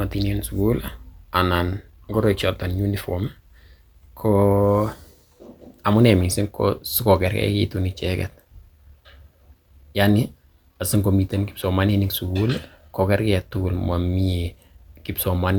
en sugul anan ngoroik choton uniform ko amunee mising ko sikokergeitun icheget. Yaani asingomiten kipsomaninik sugul ko kerge tugul momi kipsomaniat